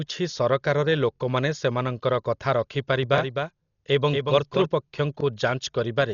ହେଉଛି ସରକାରରେ ଲୋକମାନେ ସେମାନଙ୍କର କଥା ରଖିପାରିବା ଏବଂ କର୍ତ୍ତୃପକ୍ଷଙ୍କୁ ଯାଞ୍ଚ କରିବାରେ